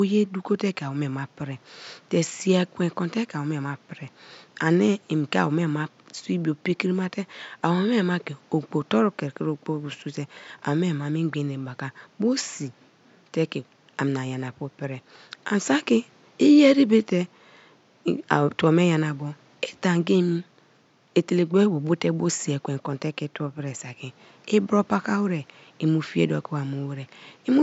ye duko ke awoma prii te sii ekwen konte ke awoma prii ani in ke awoma sibio paklemate awome make ogbo toru krikri ogbo bo sun te awome ma mingba ene bi ka bo sii ke amina nyana apu prii an saki iyeri bete tuo me nyanabo itanga emi etela ogbo bote bo sii ekwe konte ke ituo prii saki ibri paka warar imu fie dokima mu warar i mu